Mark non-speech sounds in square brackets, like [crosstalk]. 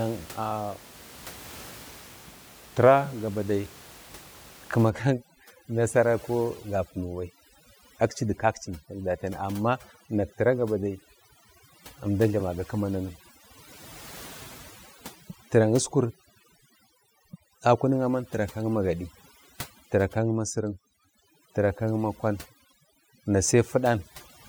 nak tira gabadai kima [laughs] kaka nasara ko gapanau bai akchi dik kakchi kak datiyan amma nak tira gabadai əmda jlamaga kima nanu tirak iskur akuk amn, tira kak magadi, tira kak masirin, tira kak makwan, na sai fudan,